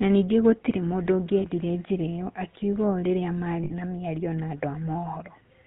Na ningĩ gũtirĩ mũndũ ũngĩenda njĩra ĩyo, akiuga ũũ rĩrĩa marĩ na miario na andũ a mohoro.